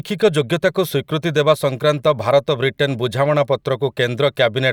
ଶୈକ୍ଷିକ ଯୋଗ୍ୟତାକୁ ସ୍ୱୀକୃତି ଦେବା ସଂକ୍ରାନ୍ତ ଭାରତ ବ୍ରିଟେନ ବୁଝାମଣାପତ୍ରକୁ କେନ୍ଦ୍ର କ୍ୟାବିନେଟର